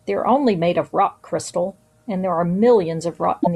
They're only made of rock crystal, and there are millions of rock